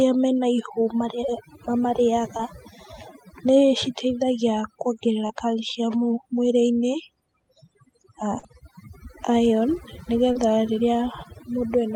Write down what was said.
arĩa mena ihu ma mamarĩaga, nĩ citethagia kwongerera calcium mwĩrĩ-inĩ na iron, nĩgetha rĩrĩa mũndũ ena